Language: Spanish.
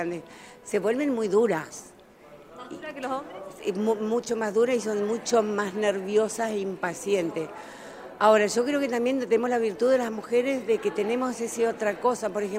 grandes, se vuelven muy duras. mucho más duras y son mucho más nerviosas e impacientes. Ahora, yo creo que también tenemos la virtud de las mujeres de que tenemos esa otra cosa. Por ejemplo,